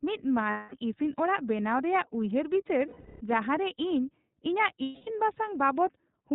ᱢᱤᱫ ᱢᱟᱨᱟᱝ ᱤᱥᱤᱱ ᱚᱲᱟᱜ ᱵᱮᱱᱟᱣ ᱨᱮᱭᱟᱜ ᱩᱭᱦᱟᱹᱨᱼᱵᱤᱪᱟᱹᱨ ᱡᱟᱦᱟᱨᱮ ᱤᱧ ᱤᱧᱟᱹᱜ ᱵᱟᱥᱟᱝ ᱵᱟᱵᱚᱫ